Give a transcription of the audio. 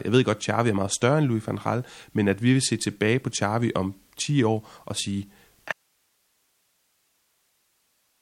jeg ved godt, Xavi er meget større end Louis van Gaal, men at vi vil se tilbage på Xavi om 10 år og sige, Ah,